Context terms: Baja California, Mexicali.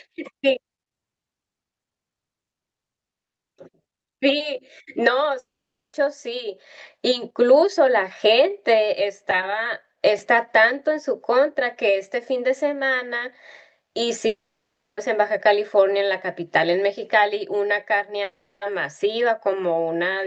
Sí, no, hecho sí. Incluso la gente estaba, está tanto en su contra que este fin de semana hicieron pues en Baja California, en la capital, en Mexicali, una carne masiva, como una,